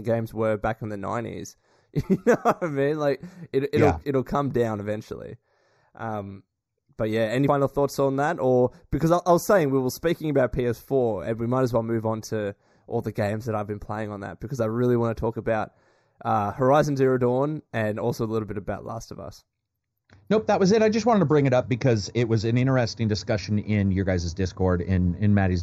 games were back in the 90s. You know what I mean? Like it, will it'll, yeah. it'll come down eventually. Um, but yeah, any final thoughts on that? Or because I, I was saying we were speaking about PS4, and we might as well move on to all the games that I've been playing on that because I really want to talk about uh, Horizon Zero Dawn and also a little bit about Last of Us. Nope, that was it. I just wanted to bring it up because it was an interesting discussion in your guys' Discord, in in Maddie's